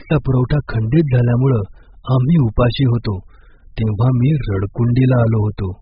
पुरवठा खंडित झाल्यामुळं आम्ही उपाशी होतो तेव्हा मी रडकुंडीला आलो होतो.